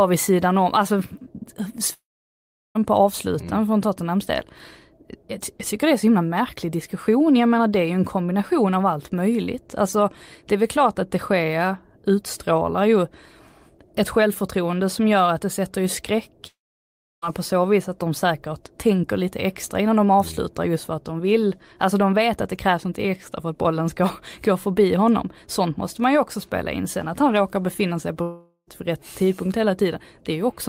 vid sidan om, alltså på avsluten mm. från Tottenhams del jag, jag tycker det är så himla märklig diskussion. Jag menar det är ju en kombination av allt möjligt. Alltså det är väl klart att det sker utstrålar ju ett självförtroende som gör att det sätter ju skräck på så vis att de säkert tänker lite extra innan de avslutar just för att de vill. Alltså de vet att det krävs något extra för att bollen ska gå förbi honom. Sånt måste man ju också spela in. Sen att han råkar befinna sig på plats vid rätt tidpunkt hela tiden, det är ju också